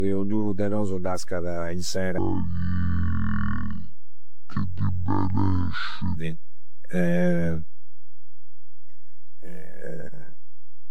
chi ognunu de nosu nascada in s'era chi, chi di benescidi.